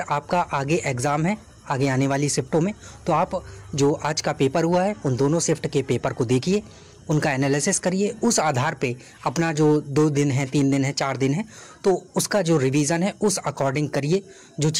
आपका आगे एग्ज़ाम है आगे आने वाली शिफ्टों में तो आप जो आज का पेपर हुआ है उन दोनों शिफ्ट के पेपर को देखिए उनका एनालिसिस करिए उस आधार पे अपना जो दो दिन है तीन दिन है चार दिन है तो उसका जो रिवीजन है उस अकॉर्डिंग करिए जो